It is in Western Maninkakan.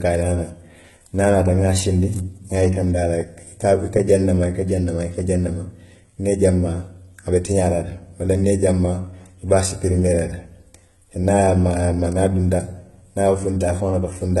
ko a ye naa naŋ, niŋ a naata n ŋa a siindi, n ŋa a yitandi a la i ka jaŋ ne maa i ka jaŋ ne maa i ka jaŋ ne maa niŋ i ye jaŋ maa, a be tiñaa la le walla niŋ i ye jaŋ maa, i be a sipirimee la le niŋ a ye a maa a ye a maa niŋ a dunta niŋ a be funti la a faŋo le be funti la